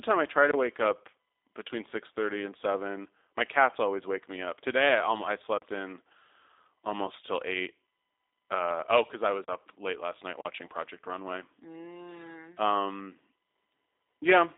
the time I try to wake up between six thirty and seven. My cats always wake me up. Today I um, I slept in almost till eight. Uh, oh, because I was up late last night watching Project Runway. Mm. Um, yeah,